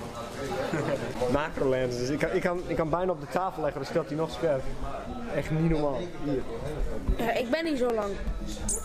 macro lens. Dus ik kan, ik, kan, ik kan bijna op de tafel leggen, dan stelt hij nog scherp. Echt niet normaal. Hier. Ja, ik ben niet zo lang. Wordt